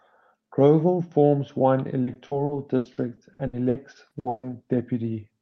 Grouville forms one electoral district and elects one Deputy.